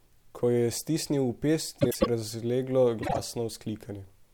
Ko jo je stisnil v pest, se je razleglo glasno vzklikanje.